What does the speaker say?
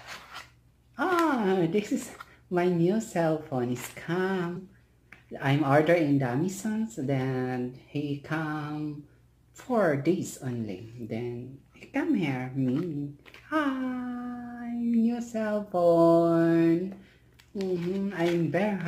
Ah, this is my new cell phone is come. I'm ordering in the Amazon. So then he come four days only. Then, come here, me. Hi, new cell phone. Mm -hmm. I'm very